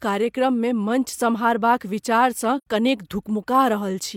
कार्यक्रममे मंच सम्हारबाक विचारसँ कनेक धुकमुका रहल अछि।